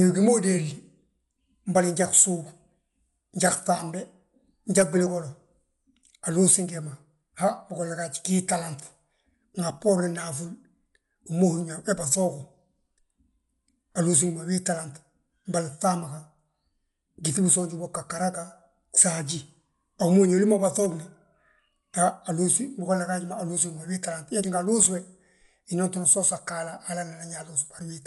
bigi ma udéelini, mboli njan gsuuba, jan gŧaambe, njan gwili golo. Aluusin gee ma, han bigolla gaaj, gii talanŧ nga a bboorin naafúl, wi ma húrin yaa we baŧoogu. Aluusi wi ma wii talanŧ ma ga, gyíŧi bisoonj bóg ga ghara ga, gsaaji, wima húrin yaa wili ma baŧoogni, ha aluusi bigolla gaaj ma aluusi wi ma wii ttalanŧ. Wee tínga aluus we, hinooni doroŋ so usag Haala, Haala nan yaa aluus bari wii